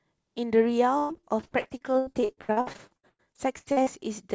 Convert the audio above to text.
in the realm of practical statecraft success is